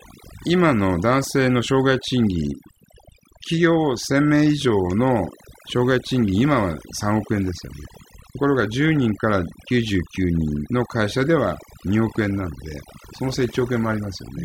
今の男性の障害賃金、企業1000名以上の障害賃金、今は3億円ですよね。ところが10人から99人の会社では2億円なので、そのい1億円もありますよね。